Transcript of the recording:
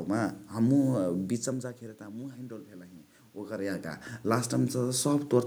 अ मुइ बिचमा जाके हेरही ता मुइ हैने डौल भेलही ओकर यागा । लास्टमा सब तोर